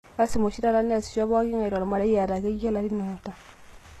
Lasima oshi taata neesisho pooki ng'ae tolmarei eeta akeyie laarin oota